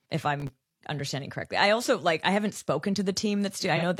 If I'm understanding correctly. I also like I haven't spoken to the team that's doing I know